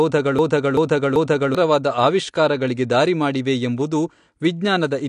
ಮಹತ್ತರವಾದ ಆವಿಷ್ಕಾರಗಳಿಗೆ ದಾರಿ ಮಾಡಿವೆ ಎಂಬುದು ವಿಜ್ಞಾನದ